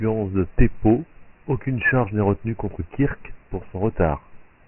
l'influence de T'Pau, aucune charge n'est retenue contre Kirk pour son retard.